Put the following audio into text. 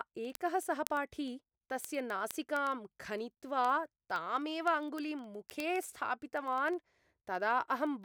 एकः सहपाठी तस्य नासिकां खनित्वा तामेव अङ्गुलीं मुखे स्थापितवान् तदा अहं